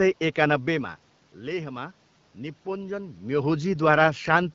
सय एकानब्बेमा लेहमा निप्पोन्जन म्योहोजीद्वारा शान्ति